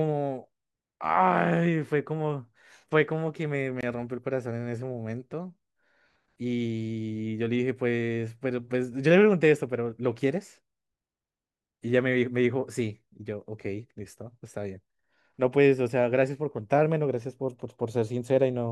como, ay, fue como, fue como que me, me rompió el corazón en ese momento. Y yo le dije, pues, pero, pues, yo le pregunté esto, pero ¿lo quieres? Y ella me, di- me dijo, sí. Y yo, ok, listo, está bien. No, pues, o sea, gracias por contármelo, gracias por, por, por ser sincera y no,